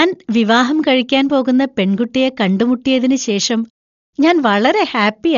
വിവാഹം കഴിക്കാൻ പോകുന്ന പെൺകുട്ടിയെ കണ്ടുമുട്ടിയതിന് ശേഷം ഞാൻ വളരെ ഹാപ്പിയായി